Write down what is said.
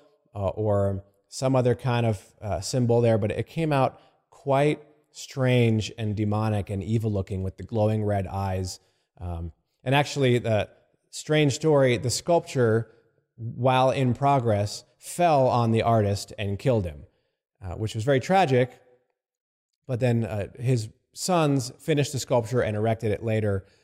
uh, or some other kind of uh, symbol there, but it came out quite strange and demonic and evil looking with the glowing red eyes. Um, and actually, the strange story the sculpture, while in progress, fell on the artist and killed him, uh, which was very tragic. But then uh, his sons finished the sculpture and erected it later